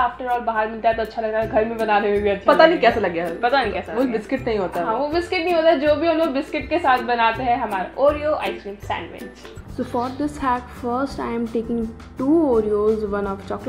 after all बाहर मिलता है तो अच्छा लग रहा है घर में बनाने में भी अच्छा पता नहीं कैसा लगे पता नहीं कैसा वो बिस्किट नहीं होता हाँ वो बिस्किट नहीं होता जो भी उन लोग बिस्किट के साथ बनाते हैं हमारा Oreo ice cream sandwich So for this hack, first I am taking two Oreos, one of chocolate